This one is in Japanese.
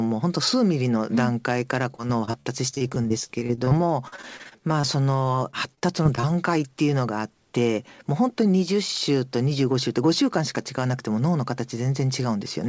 もう本当数ミリの段階からこの発達していくんですけれども、まあその発達の段階っていうのがあって。もう本当に20週と25週って5週間しか違わなくても脳の形全然違うんですよ